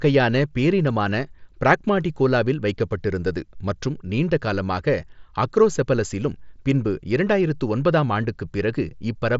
வகையான போினமான பிராக்மாடிகோலாவில் வைக்கப்பட்டிருந்தது மற்றும் நீண்ட காலமாக அக்ரோசெபலசிலும் பின்பு இரண்டாயிரத்து ஒன்பதாம் ஆண்டுக்குப் பிறகு இப்பறவை